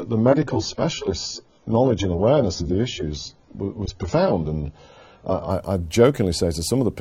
the medical specialists' knowledge and awareness of the issues w- was profound. And I, I, jokingly say to some of the